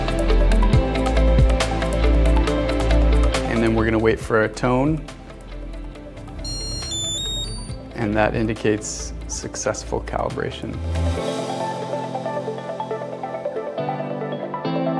then we're gonna wait for a tone. And that indicates successful calibration.